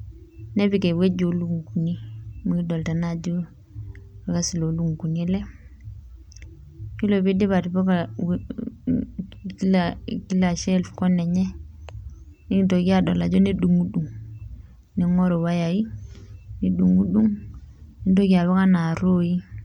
nepik ewoji oo lukung'uni amu kidolta naa ajo orkasi loo lukung'uni ele. Iyiolo piidip atipika wo um we kila kila shelve kona enye, nekintoki adol ajo nedung'dung', ning'oru wayai nidung'dung' nintoki apik enaa iroi,